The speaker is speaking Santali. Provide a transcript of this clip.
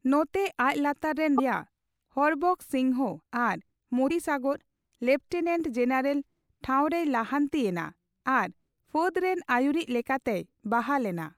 ᱱᱚᱛᱮ, ᱟᱡ ᱞᱟᱛᱟᱨ ᱨᱮᱱ ᱵᱟᱨᱭᱟ, ᱦᱚᱨᱵᱚᱠᱷᱚ ᱥᱤᱚᱝᱦᱚ ᱟᱨ ᱢᱚᱛᱤ ᱥᱟᱜᱚᱨ, ᱞᱮᱯᱷᱴᱮᱱᱮᱱᱴ ᱡᱮᱱᱟᱨᱮᱞ ᱴᱷᱟᱣᱨᱮᱭ ᱞᱟᱦᱟᱱᱛᱤ ᱭᱮᱱᱟ ᱟᱨ ᱯᱷᱟᱹᱫᱽ ᱨᱮᱱ ᱟᱹᱭᱩᱨᱤᱡ ᱞᱮᱠᱟᱛᱮᱭ ᱵᱟᱦᱟᱞ ᱮᱱᱟ ᱾